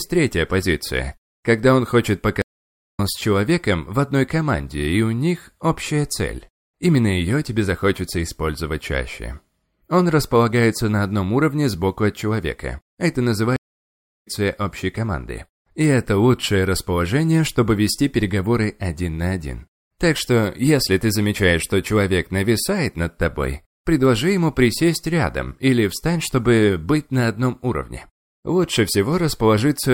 третья позиция, когда он хочет показать, он с человеком в одной команде и у них общая цель. Именно ее тебе захочется использовать чаще. Он располагается на одном уровне сбоку от человека. Это называется позиция общей команды. И это лучшее расположение, чтобы вести переговоры один на один. Так что, если ты замечаешь, что человек нависает над тобой, предложи ему присесть рядом или встань, чтобы быть на одном уровне. Лучше всего расположиться